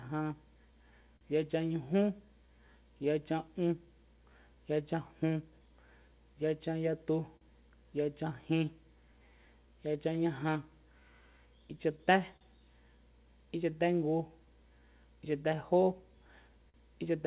yachañujú yachan'ún yachajun yachanyatu yachajin yachanñaja ichaté ichate'ngu ichatejó